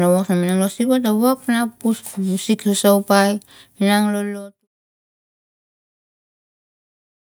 na wok mam inang lo siva wok napus ku sikisopai inang lo lotu inang line